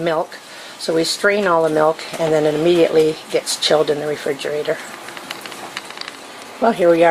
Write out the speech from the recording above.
milk. So we strain all the milk and then it immediately gets chilled in the refrigerator. Well, here we are